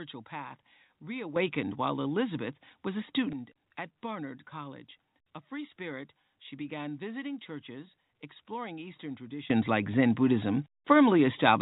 path reawakened while Elizabeth was a student at Barnard College. A free spirit, she began visiting churches, exploring Eastern traditions like Zen Buddhism, firmly establishing